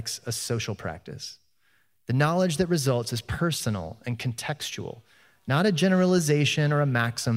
a social practice. The knowledge that results is personal and contextual, not a generalization or a maxim